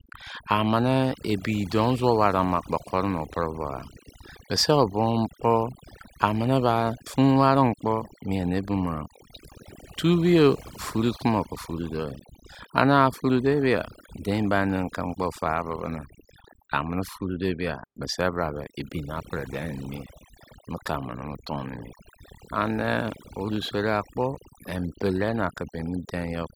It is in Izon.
amene ebi don zuwu ware am kpo korone pre bo ai mise yo pom bo fun ware me kpo mie no ne ebi an, tu be yo furu kru ke furu de aner fru da bia dein bi ne keme kpo fa bo ne amene fru de bia mise bra ebi na pre den mi mu ka mene mo tun mene ye oru sare akpo embele a ka me den yo